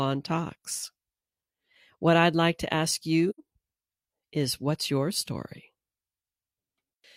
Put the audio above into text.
Blonde Talks. What I'd like to ask you is what's your story?